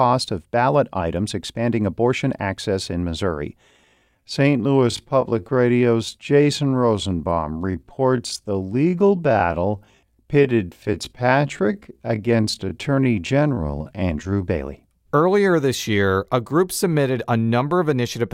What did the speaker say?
cost of ballot items expanding abortion access in Missouri. St. Louis Public Radio's Jason Rosenbaum reports the legal battle pitted Fitzpatrick against Attorney General Andrew Bailey. Earlier this year, a group submitted a number of initiative